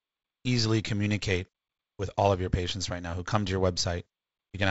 easily communicate with all of your patients right now who come to your website. You can